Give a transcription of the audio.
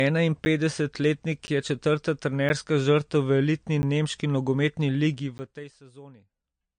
Enainpetdesetletnik je četrta trenerska žrtev v elitni nemški nogometni ligi v tej sezoni.